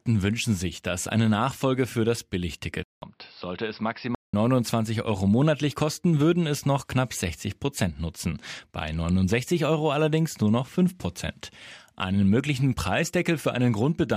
wünschen sich, dass eine Nachfolge für das Billigticket kommt. Sollte es maximal 29 Euro monatlich kosten, würden es noch knapp 60 Prozent nutzen. Bei 69 Euro allerdings nur noch 5 Prozent. Einen möglichen Preisdeckel für einen Grundbedarf